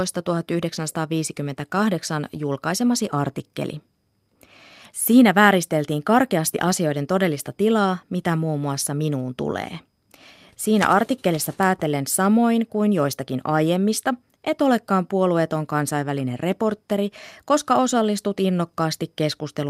7.12.1958 julkaisemasi artikkeli. Siinä vääristeltiin karkeasti asioiden todellista tilaa, mitä muun muassa minuun tulee. Siinä artikkelissa päätellen samoin kuin joistakin aiemmista et olekaan puolueeton kansainvälinen reporteri, koska osallistut innokkaasti keskusteluun